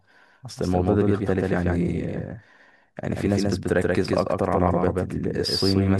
اصل الموضوع ده بيختلف يعني آه، يعني في ناس بتركز اكتر على عربيات ال- الصيني